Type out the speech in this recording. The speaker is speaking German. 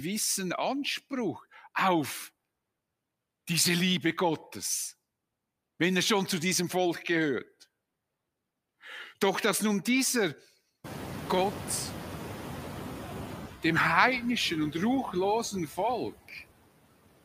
gewissen Anspruch auf diese Liebe Gottes, wenn er schon zu diesem Volk gehört. Doch dass nun dieser Gott dem heidnischen und ruchlosen Volk